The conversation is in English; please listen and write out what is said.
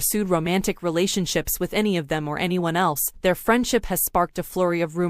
pursued romantic relationships with any of them or anyone else. Their friendship has sparked a flurry of